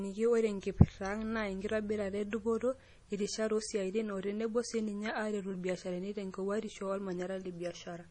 "Oree enkiprta ang naa enkitobirata e dupoto, irishat oosiatin otenebo sininye aaretu ilbasharani tenkowuarisho olmanyara le biashara.